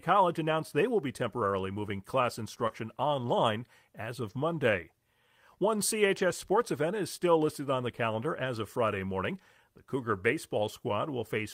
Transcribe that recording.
College announced they will be temporarily moving class instruction online as of Monday. One CHS sports event is still listed on the calendar as of Friday morning. The Cougar baseball squad will face